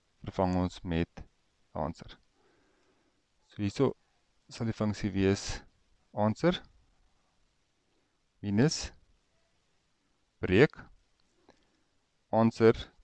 vervang ons met answer. So hierso sal die funksie wees answer minus breek answer